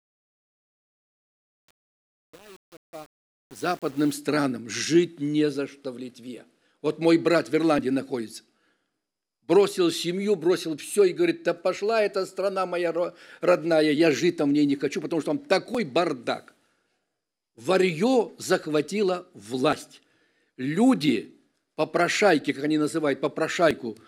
Литва плачет, Литва разбегается по западным странам. Жить не за что в Литве. Вот мой брат в Ирландии находится. Бросил семью, бросил все и говорит, да пошла эта страна моя родная, я жить там в ней не хочу, потому что там такой бардак. Варье захватила власть. Люди, попрошайки, как они называют, попрошайку,